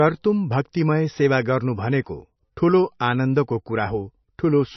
कर्तुम् भक्तिमय सेवा गर्नु भनेको ठुलो आनन्दको कुरा हो ठुलो